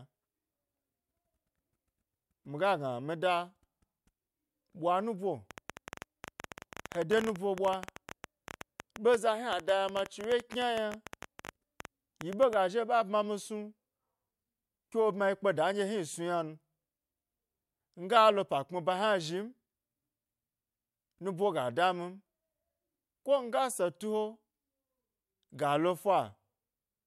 mi ga gna mi da ɓwa nub he da nubo ɓwa ɓe za hni da yna ma chi wye kyma yna yi ɓe ga zhi wo ɓa bma mi snu ke wo bmayi kpede hni snu ynan miga lo'pa kpmi ba hna zhi ni nubo ga damin ko nga setu he ga lo fa